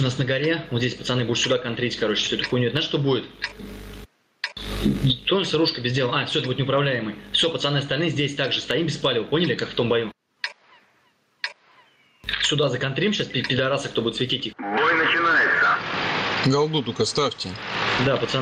у нас на горе. Вот здесь, пацаны, будешь сюда контрить, короче, всю эту хуйню. Знаешь, что будет? Тонь сырушка без дела. А, все, это будет неуправляемый. Все, пацаны, остальные здесь также стоим без палева, поняли, как в том бою? Сюда законтрим сейчас пидораса, кто будет светить их. Голду только ставьте. Да, пацаны,